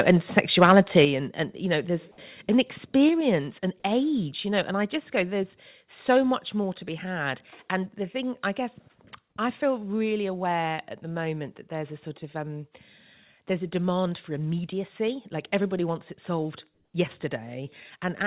and sexuality and and you know there's an experience and age you know and I just go there's so much more to be had and the thing I guess I feel really aware at the moment that there's a sort of um, there's a demand for immediacy. Like everybody wants it solved yesterday. And